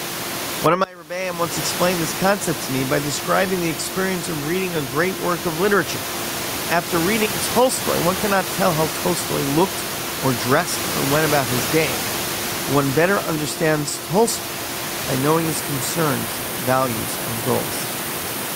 One of my Rebbeim once explained this concept to me by describing the experience of reading a great work of literature. After reading Tolstoy, one cannot tell how Tolstoy looked or dressed or went about his day, but one better understands Tolstoy by knowing his concerns, values, and goals.